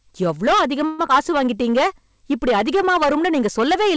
எவ்வளோ அதிகமா காசு வாங்கிட்டீங்க இப்படி அதிகமா வரும்னு நீங்க சொல்லவே